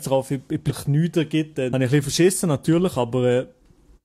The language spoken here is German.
drauf, ich, ich sich nichts ergibt, dann habe ich ein bisschen verschissen, natürlich, aber äh,